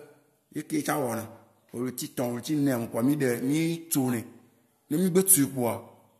ye yetsã wɔna. Le ɣleti tɔ, ɣleti nea me kpoa mí ɖe- mí tso nae. Ne mí gbe tsoe kpoa,